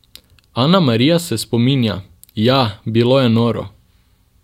Ana Marija se spominja: "Ja, bilo je noro.